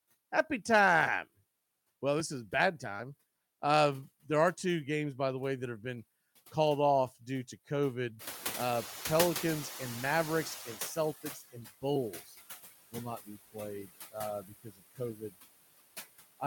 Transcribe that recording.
Happy time. Well, this is bad time. Uh, there are two games, by the way, that have been called off due to COVID. Uh, Pelicans and Mavericks and Celtics and Bulls will not be played uh, because of COVID.